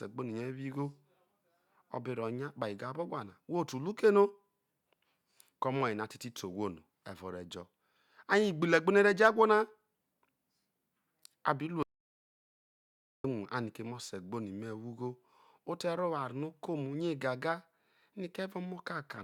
gboni wo igho o̱ be ro nya kpa igabo̱ gwa na wo otulu uke ro ko̱ o̱mo̱ yena te ti te ohwo no e̱ve̱ o re jo ai ho̱ igbulegbu ro e̱ ra̱ jo̱ ewho na a bi ru emu ho ano̱ keme o̱ se̱ gbo nime̱ wougho o̱te̱ ro oware no oke ome uyega ino ke̱ eve omo kakaonana